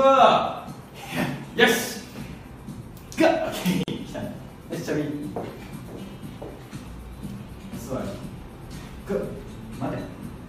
ー よしグッオッ来たねよしちゃび座るグッ待て